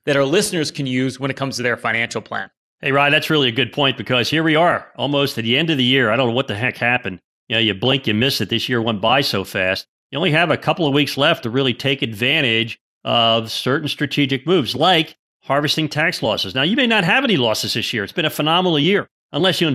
that our listeners can use when it comes to their financial plan. Hey, Ryan, that's really a good point because here we are almost at the end of the year. I don't know what the heck happened. You know, you blink, you miss it. This year went by so fast. You only have a couple of weeks left to really take advantage of certain strategic moves like harvesting tax losses. Now, you may not have any losses this year. It's been a phenomenal year unless you